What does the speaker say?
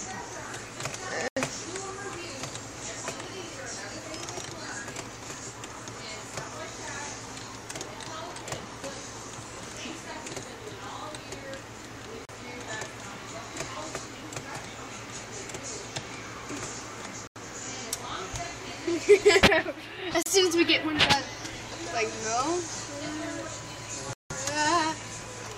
as soon as we get one of that like no.